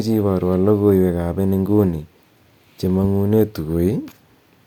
iborwon logoiwek ab en inguni chemonguneb tuko ii